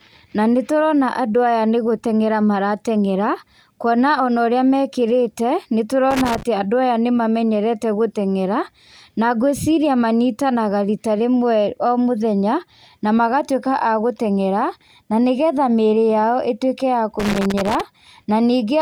na nĩtũrona andũ aya nĩ gũteng'era marateng'era, kuona onorĩa mekĩrĩte, nĩtũrona atĩ andũ aya nĩmamenyerete gũteng'era, na ngwĩciria manyitanaga rita rĩmwe o mũthenya, na magatwĩka a gũteng'era, nanĩgetha mĩĩrĩ yao ĩtwĩke ya kũmenyera, naningĩ